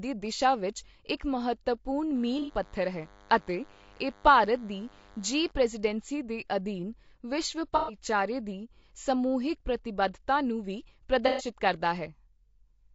ਦੀ ਦਿਸ਼ਾ ਵਿੱਚ ਇੱਕ ਮਹਤਵਪੂਰਨ ਮੀਲ ਪੱਥਰ ਹੈ ਅਤੇ ਇਹ ਭਾਰਤ ਦੀ ਜੀ ਪ੍ਰੈਜ਼ੀਡੈਂਸੀ ਦੇ ਅਧੀਨ ਵਿਸ਼ਵ ਭਾਈਚਾਰੇ ਦੀ ਸਮੂਹਿਕ ਪ੍ਰਤੀਬੱਧਤਾ ਨੂੰ ਵੀ ਪ੍ਰਦਰਸ਼ਿਤ ਕਰਦਾ ਹੈ।